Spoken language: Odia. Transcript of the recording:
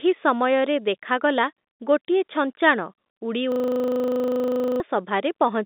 ଏହି ସମୟରେ ଦେଖାଗଲା ଗୋଟିଏ ଛଞ୍ଚାଣ ଉଡ଼ି ରାଜସଭାରେ